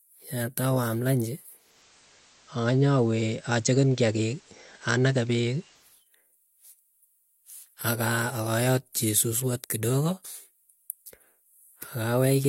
Yatau aam lunch akanyawe acheken kiagiki anake peeki, akayatchi suswot kidogo akawechkei